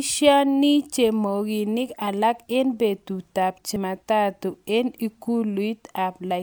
kiabishani chamoginik alak eng betut ab cheemataatu eng ikuluit ab